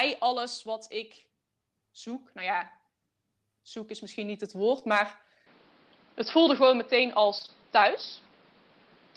mij alles wat ik zoek. Nou ja, zoek is misschien niet het woord, maar het voelde gewoon meteen als thuis. Dus